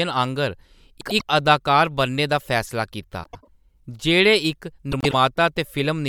आंह्‌गर इक अदाकार बनने दा फैसला कीता, जेह्‌‌ड़े इक निर्माता ते फिल्म